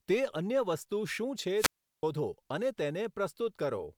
તે અન્ય વસ્તુ શું છે શોધો અને તેને પ્રસ્તુત કરો.